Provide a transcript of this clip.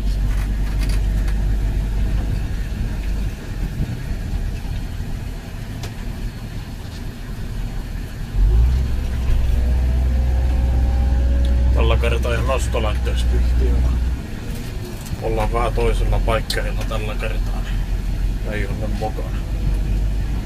kertaa nostolaitteesta yhtiöllä. Ollaan vähän toisella paikkeilla tällä kertaa, niin ei ole mukana.